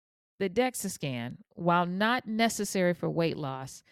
the DEXA scan, while not necessary for weight loss,